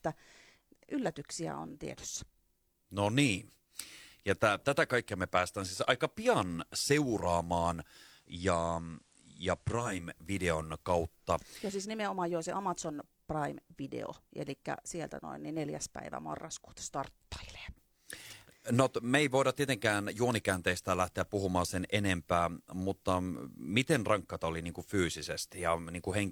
että yllätyksiä on tiedossa. No niin. Ja t- tätä kaikkea me päästään siis aika pian seuraamaan ja, ja Prime-videon kautta. Ja siis nimenomaan jo se Amazon Prime-video, eli sieltä noin niin neljäs päivä marraskuuta startti. No me ei voida tietenkään juonikäänteistä lähteä puhumaan sen enempää, mutta miten rankkata oli niin kuin fyysisesti ja niin kuin